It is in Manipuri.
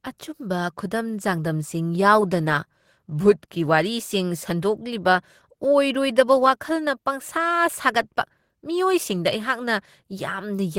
ꯑꯆꯨꯝꯕ ꯈꯨꯗꯝ ꯆꯥꯡꯗꯝꯁꯤꯡ ꯌꯥꯎꯗꯅ ꯚꯨꯠꯀꯤ ꯋꯥꯔꯤꯁꯤꯡ ꯁꯟꯗꯣꯛꯂꯤꯕ ꯑꯣꯏꯔꯣꯏꯗꯕ ꯋꯥꯈꯜꯅ ꯄꯪꯁꯥ ꯁꯥꯒꯠꯄ ꯃꯤꯑꯣꯏꯁꯤꯡꯗ ꯑꯩꯍꯥꯛꯅ ꯌꯥꯝꯅ